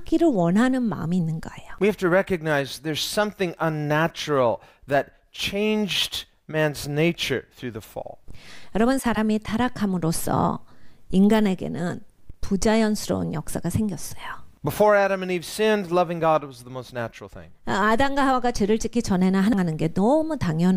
원하는 마음이 있는 거예요. We have to recognize there's something unnatural that changed man's nature through the fall. 여러분 사람이 타락함으로써 인간에게는 부자연스러운 역사가 생겼어요. Before Adam and Eve sinned, loving God was the most natural thing. 아담과 하와가 죄를 짓기 전에는 하나님 사랑하는 게 너무 당연하고